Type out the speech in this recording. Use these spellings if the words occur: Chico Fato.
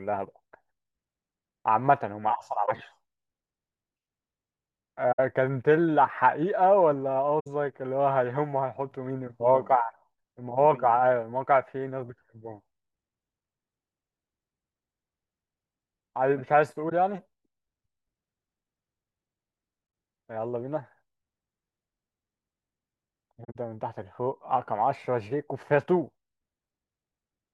كلها بقى عامة هم احسن آه، كانت الحقيقة ولا قصدك اللي هو هيهم هيحطوا مين في مين المواقع مين المواقع آه، المواقع فيه ناس بتحبهم عايز- مش عايز تقول يعني يلا بينا نبدأ من تحت لفوق رقم 10 شيكو فاتو